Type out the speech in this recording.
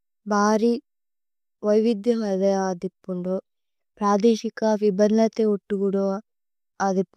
ബാരി വൈവിദ്യ മധേ। ആദിപുന്ദു പ്രദേശിക വിബര്നതേ ഉത്കുദു ആദിപുന്ദു।